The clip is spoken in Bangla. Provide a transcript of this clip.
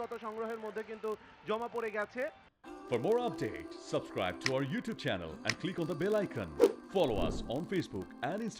সংগ্রহের মধ্যে কিন্তু জমা পড়ে গেছে For more update subscribe to our YouTube channel and click on the bell icon. Follow us on Facebook and